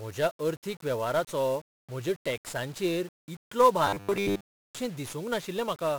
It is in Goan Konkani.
म्हज्या अर्थीक वेव्हाराचो म्हज्या टॅक्सांचेर इतलो भार पडीत अशें दिसूंक नाशिल्लें म्हाका.